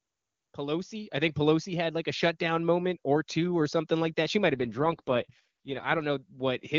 Pelosi. I think Pelosi had like a shutdown moment or two or something like that. She might have been drunk, but you know, I don't know what his